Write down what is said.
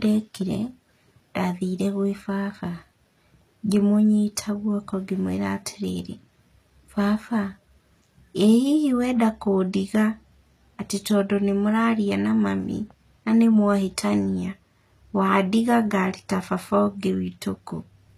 ndekire ndathire gwĩ baba ngĩmũnyita guoko ngĩmwĩra atĩrĩrĩ baba ĩhihi wenda kũndiga atĩ tondũ nĩ mũraria na mami na nĩ mwahĩtania, wandiga ngaruta baba ũngĩ kũ?